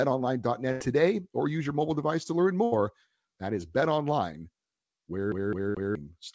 betonline.net today or use your mobile device to learn more that is Bet Online, where game